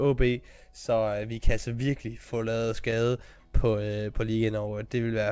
OB, så øh, vi kan altså virkelig få lavet skade på, øh, på ligaen, og det vil være